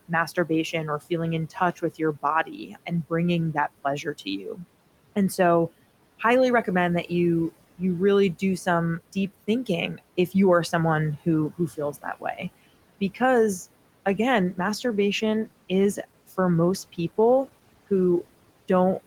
masturbation or feeling in touch with your body and bringing that pleasure to you. And so, highly recommend that you you really do some deep thinking if you are someone who who feels that way because again masturbation is for most people who don't